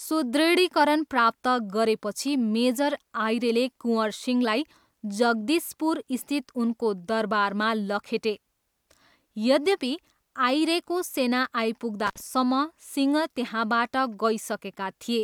सुदृढीकरण प्राप्त गरेपछि मेजर आइरेले कुँवर सिंहलाई जगदिशपुरस्थित उनको दरबारमा लखेटे, यद्यपि, आइरेको सेना आइपुग्दासम्म सिंह त्यहाँबाट गइसकेका थिए।